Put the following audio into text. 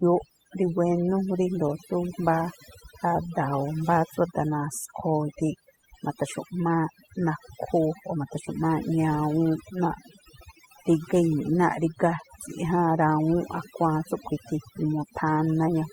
rí wénú ríjndo̱o tsú mbáá ada̱ o̱ mbáá tsú ada̱ naskhoo i̱thii̱, ma̱tha̱xu̱ꞌmááꞌ nakhúú o̱ ma̱tha̱xu̱ꞌmááꞌ ñawúúnꞌ náa̱ꞌ rígá náa̱ rígá rawúúnꞌ akuáán tsúꞌkhui̱ ithii̱. Numuu thana